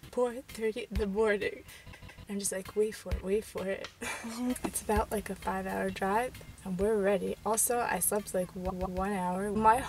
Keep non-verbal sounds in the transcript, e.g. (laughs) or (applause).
4.30 in the morning? And I'm just like, wait for it, wait for it. (laughs) it's about like a five hour drive and we're ready. Also, I slept like one hour. My